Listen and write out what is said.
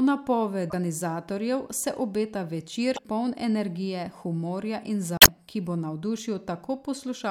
napovedih organizatorjev se obeta večer, poln energije, humorja in ki bo navdušil tako poslušalce